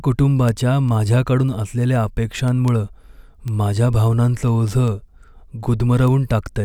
कुटुंबाच्या माझ्याकडून असलेल्या अपेक्षांमुळं माझ्या भावनांचं ओझं गुदमरवून टाकतंय.